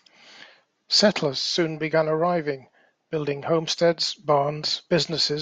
Settlers soon began arriving, building homesteads, barns, businesses,